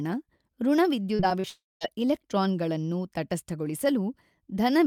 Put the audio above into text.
ಋಣ ವಿದ್ಯುದಾವಿಷ್ಟಗಳ ಇಲೆಕ್ಟ್ರಾನ್ ಗಳನ್ನು ತಟಸ್ಥಗೊಳಿಸಲು ಧನ